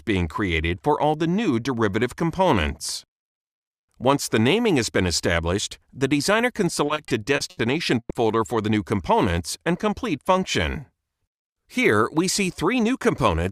being created for all the new derivative components. Once the naming has been established, the designer can select a destination folder for the new components and complete function. Here, we see three new components